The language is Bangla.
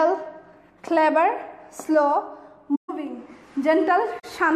clever slow moving gentle Shanto